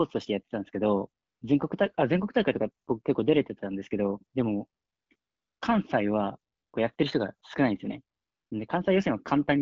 ーツとしてやってたんですけど、全国大、あ、全国大会とか僕結構出れてたんですけど、でも、関西はこうやってる人が少ないんですよね。で、関西予選は簡単